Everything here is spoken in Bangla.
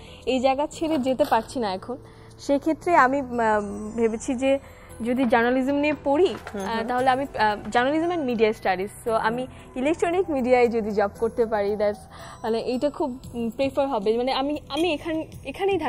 এই জায়গা ছেড়ে যেতে পারছি না এখন সেক্ষেত্রে আমি ভেবেছি যে যদি জার্নালিজম নিয়ে পড়ি তাহলে আমি journalism and media studies so আমি ইলেকট্রনিক মিডিয়ায় যদি জব করতে পারি দ্যাটস মানে এইটা খুব প্রেফার হবে মানে আমি আমি এখান এখানেই